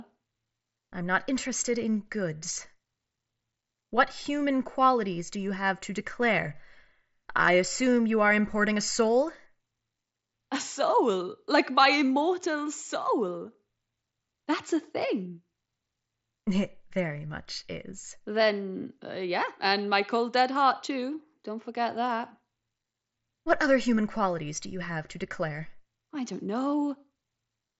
I'm not interested in goods. What human qualities do you have to declare? I assume you are importing a soul? A soul? Like my immortal soul? That's a thing. It very much is. Then, uh, yeah, and my cold dead heart too. Don't forget that. What other human qualities do you have to declare? I don't know.